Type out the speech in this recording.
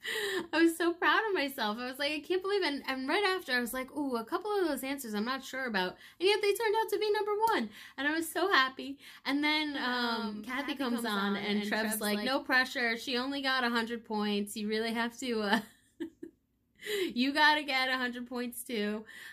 myself. I was like, I can't believe it. And, and right after, I was like, oh, a couple of those answers I'm not sure about. And yet they turned out to be number one. And I was so happy. And then um, Kathy comes on, and Trev's like, no pressure. She only got 100 points. You really have to, uh, you got to get 100 points too.